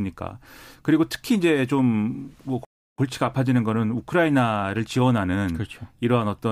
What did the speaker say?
않습니까? 그리고 특히 이제 좀 뭐 골치가 아파지는 거는 우크라이나를 지원하는 그렇죠. 이러한 어떤